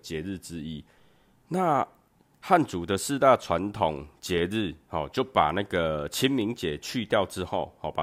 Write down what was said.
节日之一。那汉族的四大传统节日，好，就把那个清明节去掉之后，好，把